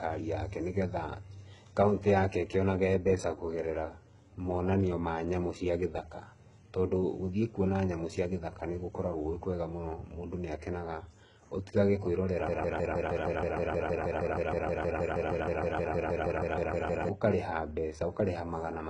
yake nĩgetha kaũntĩ yake ĩkĩonage mbeca monanio ma nyamũ cia gĩthaka. Tondũ gũthiĩ kuona nyamũ cia gĩthaka nĩ gũkoragwo gwĩ kwega mũno, mũndũ nĩ akenaga. Ũtigage kwĩrorera ũkarĩha mbeca ũkarĩha magana